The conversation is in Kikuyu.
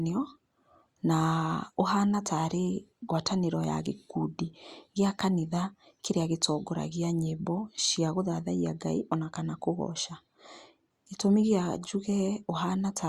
na ũhana tarĩ ngwatanĩro ya gĩkundi gĩa kanitha kĩrĩa gĩtongoragia nyĩmbo cia gũthathayia Ngai, ona kana kũgoca. Gĩtumi kĩa njuge ũhana